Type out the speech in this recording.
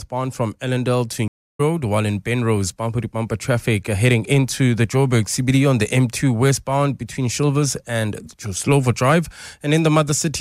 northbound from Ellendale to Road, while in Benrose, bumper to bumper traffic heading into the Joburg CBD on the M2 westbound between Shilvers and Slover Drive. And in the mother city,